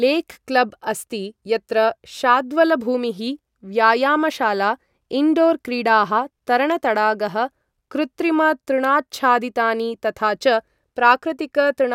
lake club अस्ति यत्र शाद्वलभूमिः, व्यायामशाला, इण्डोर् क्रीडाः, तरणतडागः, कृत्रिमतृणाच्छादितानि तथा च प्राकृतिकतृणाच्छादितानि